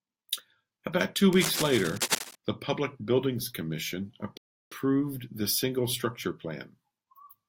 About two weeks later, the Public Buildings Commission approved the single structure plan.